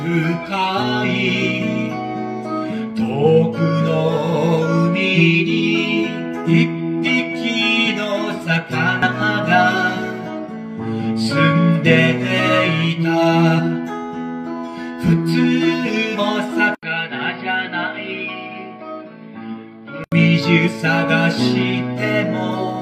深い遠くの海に一匹の魚が住んでてらない海中探しても